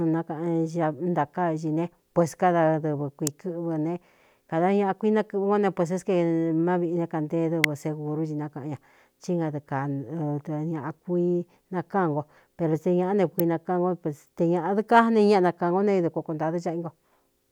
nakaꞌan ña ntakáñi ne pues káda dɨvɨ kui kɨꞌvɨ ne kāda ñaꞌa kuinákɨ̄ꞌvɨ no ne puēs é kamá viꞌiné kāꞌntee dɨvɨ segūrú ci nákaꞌan ña tí nadɨ adɨ ñaꞌa kuí nakáan ngo pero te ñāꞌa ne kuinakaan nte ñāꞌa dɨ kán ne ñáꞌa nakaan nkó ne ídɨ ko kontado chaꞌ í ngo.